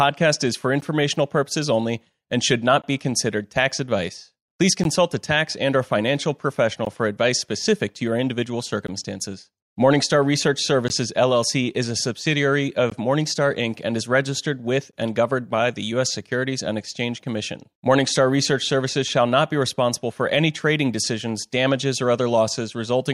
podcast is for informational purposes only and should not be considered tax advice. Please consult a tax and or financial professional for advice specific to your individual circumstances. Morningstar Research Services LLC is a subsidiary of Morningstar Inc. and is registered with and governed by the U.S. Securities and Exchange Commission. Morningstar Research Services shall not be responsible for any trading decisions, damages, or other losses resulting